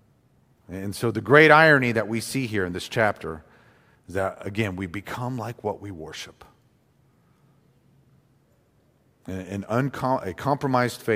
And so, the great irony that we see here in this chapter is that, again, we become like what we worship. An uncom- a compromised faith